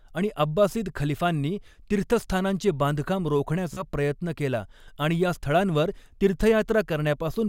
आणि अब्बासीद खलिफांनी तीर्थस्थानांचे बांधकाम रोखण्याचा प्रयत्न केला आणि या स्थळांवर तीर्थयात्रा करण्यापासून